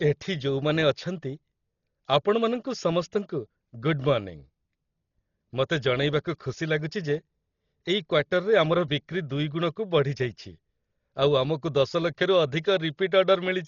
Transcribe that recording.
ଏଠି ଯୋଉମାନେ ଅଛନ୍ତି, ଆପଣମାନଙ୍କୁ ସମସ୍ତଙ୍କୁ, ଗୁଡ୍ ମର୍ଣ୍ଣିଂ । ମତେ ଜଣେଇବାକୁ ଖୁସି ଲାଗୁଚି ଯେ ଏଇ କ୍ୱାର୍ଟରରେ ଆମର ବିକ୍ରି ଦୁଇ ଗୁଣକୁ ବଢ଼ିଯାଇଚି ଆଉ ଆମକୁ ୧୦ ଲକ୍ଷରୁ ଅଧିକ ରିପିଟ୍ ଅର୍ଡ଼ର ମିଳିଚି